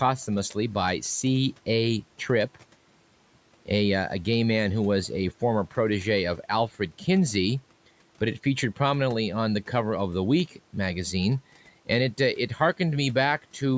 posthumously by C. A. Tripp, a uh, a gay man who was a former protege of Alfred Kinsey but it featured prominently on the cover of The Week magazine, and it, uh, it harkened me back to